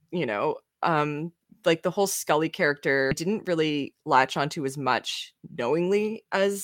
you know um like the whole Scully character didn't really latch onto as much knowingly as